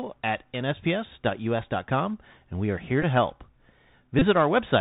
at nsps.us.com, and we are here to help. Visit our website,